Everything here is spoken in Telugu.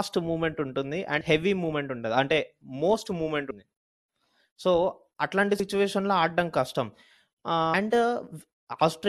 ఫాస్ట్ మూమెంట్ ఉంటుంది. అండ్ హెవీ మూమెంట్ ఉంటుంది అంటే మోస్ట్ మూమెంట్ ఉంటుంది. సో, అట్లాంటి సిచ్యువేషన్లో ఆడడం కష్టం. అండ్